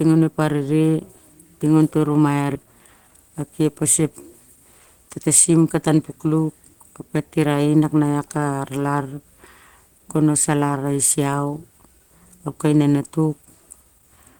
onep arere kating onto rumai a kep pasep tatasim kate an pukluk ap a tirai i kanak ia ka arlar kon hos alar a is lai- a kai na na tuk